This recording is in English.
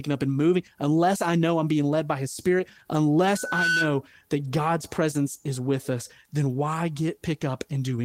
picking up and moving, unless I know I'm being led by his spirit, unless I know that God's presence is with us, then why get pick up and do